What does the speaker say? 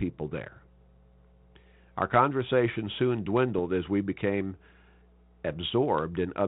people there. Our conversation soon dwindled as we became absorbed in other